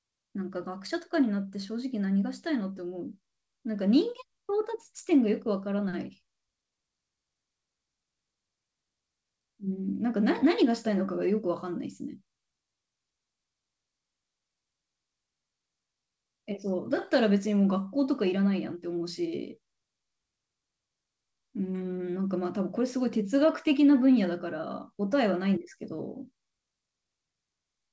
なんか学者とかになって正直何がしたいのって思う。なんか人間の到達地点がよくわからない。うん、なんかな、何がしたいのかがよくわかんないですね。え、そう。だったら別にもう学校とかいらないやんって思うし、うーん、なんかまあ多分これすごい哲学的な分野だから答えはないんですけど、